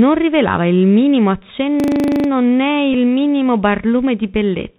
non rivelava il minimo accenno né il minimo barlume di bellezza,